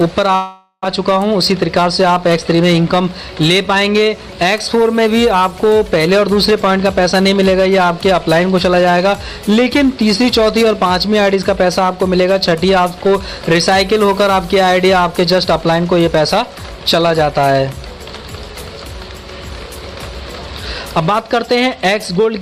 ऊपर आपको चुका हूँ उसी प्रकार से आप एक्स थ्री में इनकम ले पाएंगे एक्स फोर में भी आपको पहले और दूसरे पॉइंट का पैसा नहीं मिलेगा ये आपके अपलाइन को चला जाएगा लेकिन तीसरी चौथी और पाँचवीं आई का पैसा आपको मिलेगा छठी आपको रिसाइकिल होकर आपकी आईडी आपके जस्ट अपलाइन को ये पैसा चला जाता है अब बात करते हैं एक्स गोल्ड